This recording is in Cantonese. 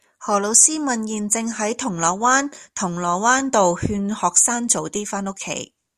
何老師問現正在銅鑼灣銅鑼灣道勸學生早啲返屋企